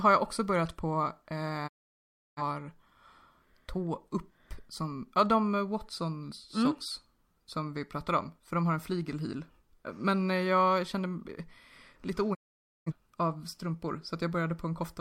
jag också börjat på eh, par tå upp som, ja de Watson mm. socks mm. som vi pratade om, för de har en flygelhil. Men jag kände mig lite av strumpor så att jag började på en kofta